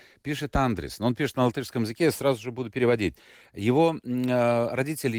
пишет Андрес. Но он пишет на латышском языке, я сразу же буду переводить. Его э, родители